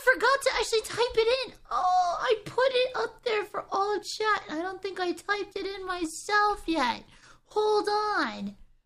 forgot to actually type it in. Oh, I put it up there for all of chat. I don't think I typed it in myself yet. Hold on.